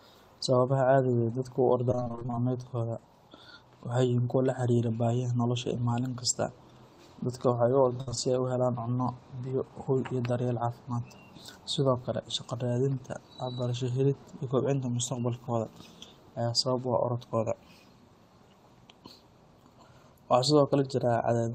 Sababaha caadiga ah ee dadka u ordaan nolol maalmeedkooda waxay yihiin kuwo la xiriira baahiyaha nolosha ee maalin kasta ah. Dadka waxay u ordaan si ay u helaan cunno, biyo, hoy, iyo daryeel caafimaad. Sidoo kale, shaqo raadinta, waxbarasho helid, iyo kobcinta mustaqbalkooda ayaa sabab u ah orodkooda. Waxaa sidoo kale jira cadaadisyo